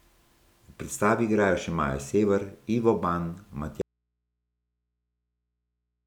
V predstavi igrajo še Maja Sever, Ivo Ban, Matjaž